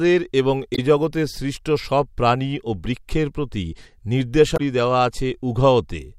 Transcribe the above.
এবং জগতের সৃষ্ট সব প্রাণী ও বৃক্ষের প্রতি নির্দেশাবলি দেওয়া আছে উঘঅ তে